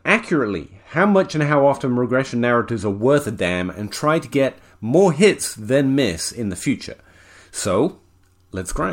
accurately how much and how often regression narratives are worth a damn and try to get more hits than miss in the future. So, let's grind.